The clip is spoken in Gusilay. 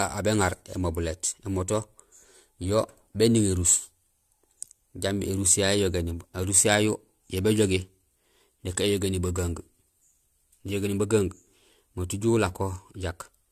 émobilét; émoto yo béning éruus, jambi éruus yayu éyogéni, éruus yayu yo béjogi nak éyogéni bagung, yogéni bagung, mat uju ulako jak.